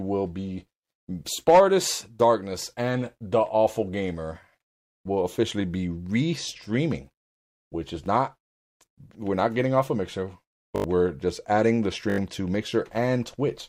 will be Spartus, Darkness, and The Awful Gamer will officially be restreaming, which is not we're not getting off of Mixer, but we're just adding the stream to Mixer and Twitch.